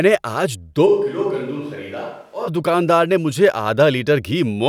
نے آج دو کلو گندم خریدا اور دکاندار نے مجھے آدھا لیٹر گھی مفت